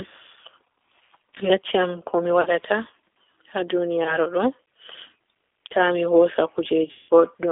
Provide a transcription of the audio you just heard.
yecci am ko mi waadata haa duniyaru ɗo ta mi hoosa kujeji godɗo